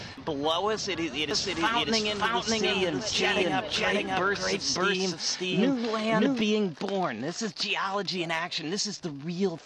Below us, it is, it is fountaining into the sea and jetting up great bursts of steam. New land being born. This is geology in action. This is the real